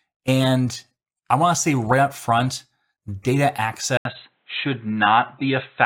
and I want to say right up front, data access should not be